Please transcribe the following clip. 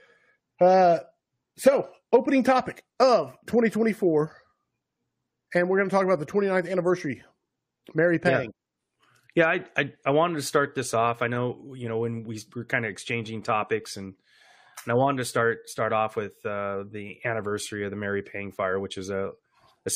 Uh, so, opening topic of 2024. And we're going to talk about the 29th anniversary, Mary Pang. Yeah. Yeah, I, I, I wanted to start this off. I know you know when we were kind of exchanging topics, and and I wanted to start start off with uh, the anniversary of the Mary Pang fire, which is a a